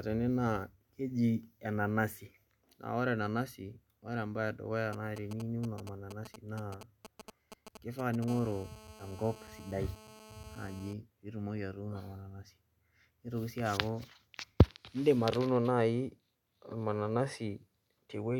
tene naa keji enanasi naa ore embae edukuya naai tenining' olmananasi naa kifaa ningoru engop sidai naji pitumoki atuuno mananasi nitoki sii aaku in'dim atuuno nai olmananasi tewei